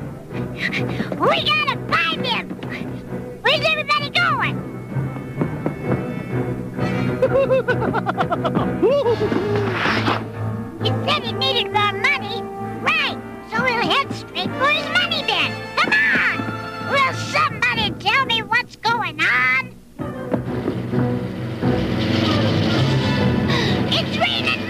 him. We gotta buy he said he needed the money. Right, so we'll head straight for his money bin. Come on! Will somebody tell me what's going on? it's raining